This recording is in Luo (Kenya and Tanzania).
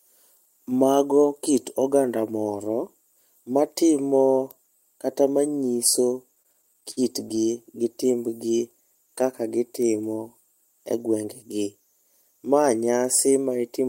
Mago kit oganda moro matimo kata manyiso kitgi, gi timbgi kaka gitimo e gwenge gi. Ma nyasi ma itimo